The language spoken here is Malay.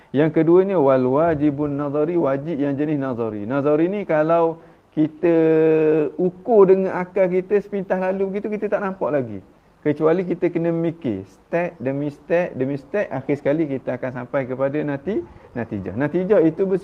yang keduanya wal wajibun nazari wajib yang jenis nazari nazari ni kalau kita ukur dengan akal kita sepintas lalu gitu kita tak nampak lagi kecuali kita kena mikir step demi step demi step akhir sekali kita akan sampai kepada nanti natijah natijah itu